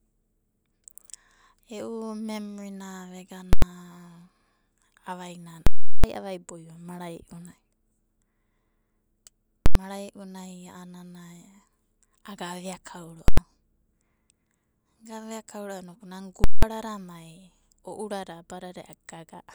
E'u memerina vegana avainanai, avai boionai mara'i'unai. Mara'i'unai a'anana aga aveakau ro'ava, aga avea kau ro'ava gubarada mai ourada abadadai gaga'a.